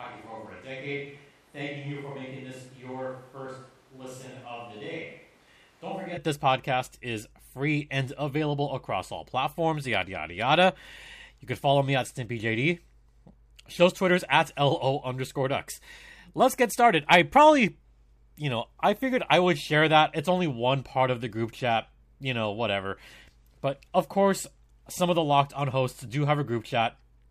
hockey for over a decade. Thanking you for making this your first listen of the day. Don't forget, this podcast is free and available across all platforms, yada, yada, yada. You can follow me at StimpyJD. Show's Twitter's at LO underscore ducks. Let's get started. I probably, you know, I figured I would share that. It's only one part of the group chat, you know, whatever. But of course, some of the locked on hosts do have a group chat,